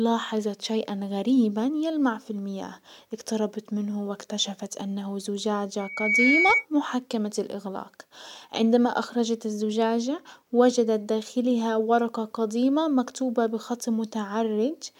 لاحزت شيئا غريبا يلمع في المياه، اقتربت منه واكتشفت انه زجاجة قديمة محكمة الاغلاق، عندما اخرجت الزجاجة وجدت داخلها ورقة قديمة مكتوبة بخط متعرج